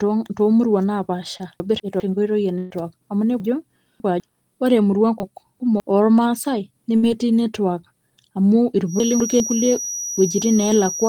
too murua naapasha itobir enkoitoi e network amu inepu ajo ore imurua kumok ilmaasai nemetii network amu ilpurkeli kulie iwojitin neelakua